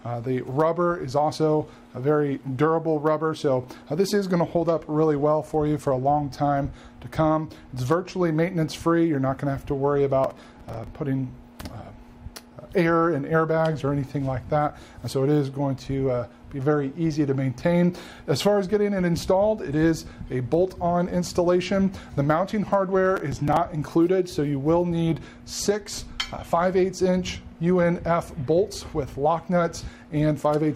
Uh, the rubber is also a very durable rubber, so uh, this is gonna hold up really well for you for a long time to come. It's virtually maintenance free. You're not gonna have to worry about uh, putting air in airbags or anything like that. And so it is going to uh, be very easy to maintain. As far as getting it installed, it is a bolt-on installation. The mounting hardware is not included, so you will need six uh, 5 8 inch UNF bolts with lock nuts and 5 8